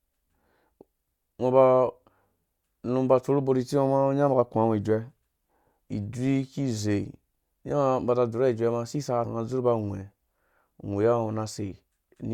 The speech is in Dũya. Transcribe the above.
ngĩ ba unum ba tsiru ubo nu itsi ngo ma ngo nya nga maka kũwã ngɔ iduee ijui kize nga baza dzurha ijuee ma ngo nya nga si saka nga dzurh ba igwɛ ngwɛwa ngɔ na sei